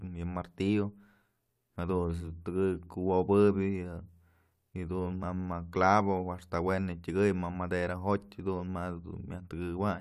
yë martillo jadunt's tëkëbyë kuwobëbyë yëdun ma maj clavo a'axta we'en tyëkëy ma madera jotyë jadun ma dun myaj tëkëwayn.